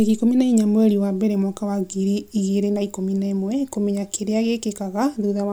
ikũmi na inya mweri wa mbere mwaka wa ngiri igĩrĩ na ikũmi na ĩmweKũmenya kĩrĩa gĩkĩkaga thutha wa